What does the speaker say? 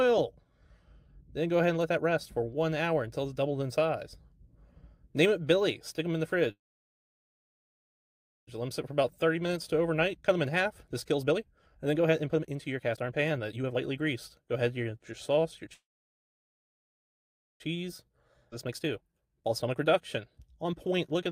oil. Then go ahead and let that rest for one hour until it's doubled in size. Name it Billy. Stick them in the fridge. Let them sit for about 30 minutes to overnight. Cut them in half. This kills Billy. And then go ahead and put them into your cast iron pan that you have lightly greased. Go ahead, your, your sauce, your cheese. this makes two. Balsamic reduction. On point. Look at